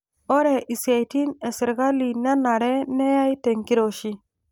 Ore isiaitin esirkali nenare neyai tenkiroshii